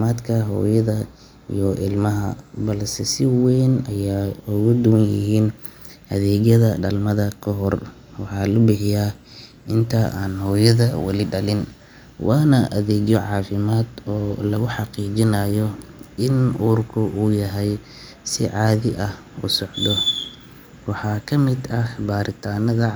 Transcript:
door weyn ka ciyaaraan daryeelka hooyada iyo ilmaha uurjiifka ah inta lagu jiro muddada uurka. Marka hooyadu ay si joogto ah u booqato rugahaasi, waxaa la hubiyaa caafimaadkeeda guud, laga